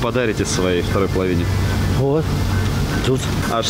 подарите своей второй половине? Вот. Тут. А